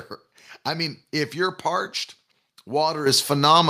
I mean, if you're parched, water is phenomenal